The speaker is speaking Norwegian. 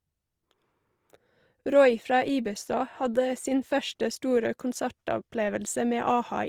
Roy fra Ibestad hadde sin første store konsertopplevelse med a-ha